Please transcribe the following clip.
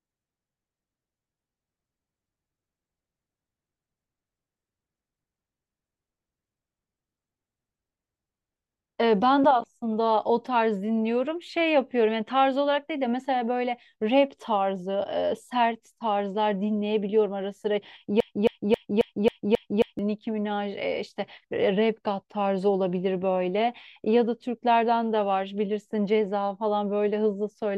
E, Ben de aslında o tarz dinliyorum. Şey yapıyorum yani tarz olarak değil de mesela böyle rap tarzı, e, sert tarzlar dinleyebiliyorum ara sıra. böyle Nicki Minaj e, işte e, Rap God tarzı olabilir böyle. Ya da Türklerden de var bilirsin Ceza falan böyle hızlı söylenen